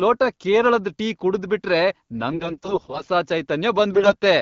ಲೋಟ ಕೇರಳದ್ ಟೀ ಕುಡಿದ್ಬಿಟ್ರೆ ನಂಗಂತೂ ಹೊಸ ಚೈತನ್ಯ ಬಂದ್ಬಿಡತ್ತೆ.